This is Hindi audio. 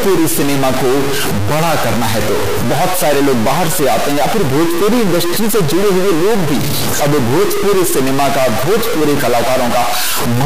सिनेमा को बड़ा करना है तो बहुत सारे लोग बाहर से आते हैं या फिर भोजपुरी इंडस्ट्री से जुड़े हुए लोग भी अब भूतपूर्व सिनेमा का भूतपूर्व कलाकारों का